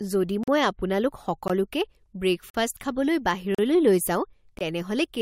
যদি মই আপোনালোক সকলোকে ব্ৰেকফাষ্ট খাবলৈ বাহিৰলৈ লৈ যাওঁ তেনেহ'লে